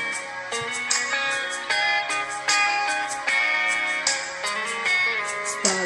Spotlight